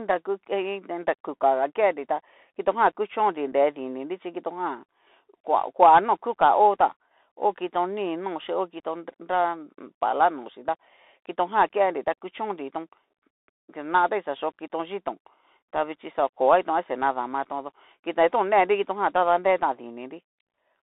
nraku, i iin kukaga kennri tá kitojan kuchonnri nre dininrí, chí kitojan, koa koa no kuka ho tán, ho kito ni'i noxhí o kito nra pala nochí tá kitojan kennritá kuchónnritón, xana'a ta ni xa yo'o kito xhitón, ta vixhi xa koga kitón jan xhí xaninadamatón do innri to onedri kitojan tada nretan dininri aja.